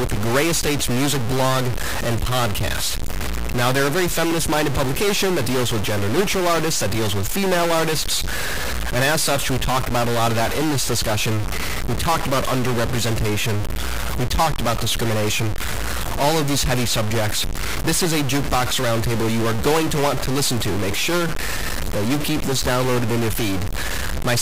with the Grey Estates music blog and podcast. Now, they're a very feminist minded publication that deals with gender neutral artists, that deals with female artists, and as such, we talked about a lot of that in this discussion. We talked about underrepresentation. We talked about discrimination. All of these heavy subjects. This is a jukebox roundtable you are going to want to listen to. Make sure that you keep this downloaded in your feed.